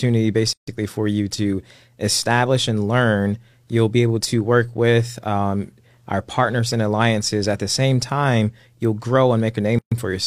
opportunity basically for you to establish and learn. You'll be able to work with um, our partners and alliances. At the same time, you'll grow and make a name for